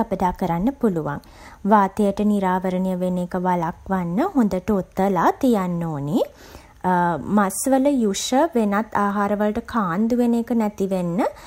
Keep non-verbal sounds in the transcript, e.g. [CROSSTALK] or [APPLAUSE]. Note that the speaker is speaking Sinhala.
ගබඩා කරන්න පුළුවන්. වාතයට නිරාවරණය වෙන එක වළක්වන්න හොඳට ඔතලා තියන්න ඕනේ. [HESITATION] මස් වල යුෂ වෙනත් ආහාර වලට කාන්දු වෙන්නෙ නැති වෙන්න